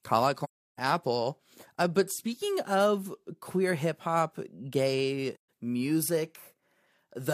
Call out corner Apple. Uh, but speaking of queer hip hop, gay music, the